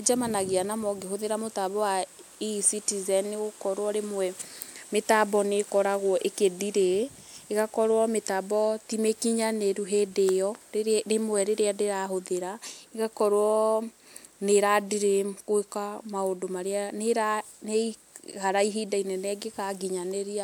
njemanagia namo ngĩhũthĩra mũtamnbo wa E-citizen nĩ gũkorwo rĩmwe mitambo nĩ ĩkoragwo ĩkĩ delay, ĩgakorwo mĩtambo ti mikinyanĩru, hĩndĩ ĩyo, rĩmwe rĩrĩa ndĩrahũthĩra ĩgakorwo nĩ ĩra delay gũĩka maũndũ marĩa, nĩ ĩra ikara ihinda inene ĩngĩgakinyanĩria